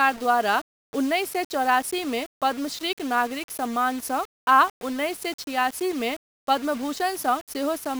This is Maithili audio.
द्वारा उन्नैस सए चौरासीमे पद्मश्रीक नागरिक सम्मानसँ आ उन्नैस सए छियासीमे पद्मभूषणसँ सेहो